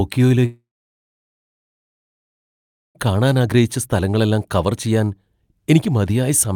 ടോക്കിയോയിലേക്കുള്ള കാണാൻ ആഗ്രഹിച്ച സ്ഥലങ്ങളെല്ലാം കവർ ചെയ്യാൻ എനിക്ക് മതിയായ